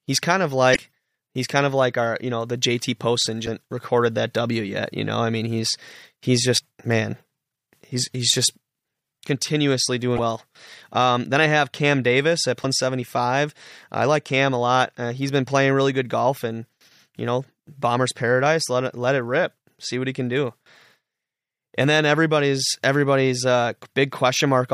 He's kind of like he's kind of like our, you know, the JT Poston hasn't recorded that W yet, you know? I mean, he's he's just man. He's he's just continuously doing well. Um, then I have Cam Davis at 175. I like Cam a lot. Uh, he's been playing really good golf and, you know, Bomber's Paradise, let it, let it rip. See what he can do and then everybody's everybody's uh, big question mark